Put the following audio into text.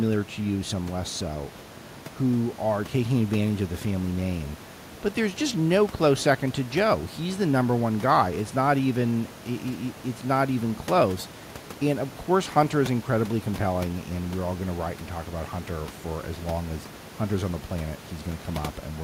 familiar to you, some less so, who are taking advantage of the family name. But there's just no close second to Joe. He's the number one guy. It's not even it, it, it's not even close. And of course, Hunter is incredibly compelling, and we're all going to write and talk about Hunter for as long as Hunter's on the planet. He's going to come up, and we're